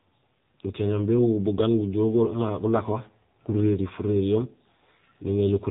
nicaméén caméén béwoguul bugaan gujool gumabé, gulako guréri furirihoom, niŋaar